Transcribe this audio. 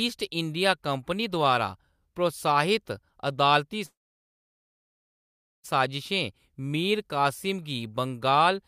east India Company द्वारा प्रोत्साहित अदालती साज़िशें मीर कासिम गी बंगाल,